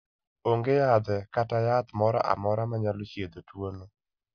Onge yadhe kata yath moro amora manyalo thiedho tuwono.